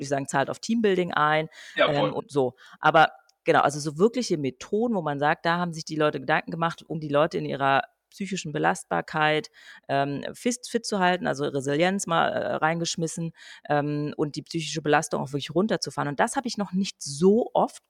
ich sagen, zahlt auf Teambuilding ein ja, ähm, und so. Aber Genau, also so wirkliche Methoden, wo man sagt, da haben sich die Leute Gedanken gemacht, um die Leute in ihrer psychischen Belastbarkeit ähm, fit, fit zu halten, also Resilienz mal äh, reingeschmissen ähm, und die psychische Belastung auch wirklich runterzufahren. Und das habe ich noch nicht so oft